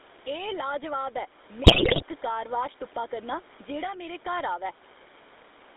एह् लाजवाब ऐ! में इक कार वॉश तुप्पा करना आं जेह्ड़ा मेरे घर आवै।